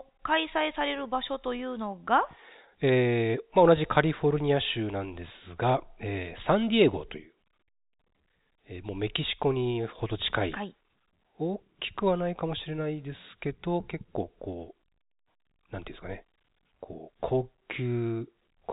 開催される場所というのがえー、まあ、同じカリフォルニア州なんですが、えー、サンディエゴという、えー、もうメキシコにほど近い。近い。大きくはないかもしれないですけど、結構こう、なんていうんですかね。こう、高級、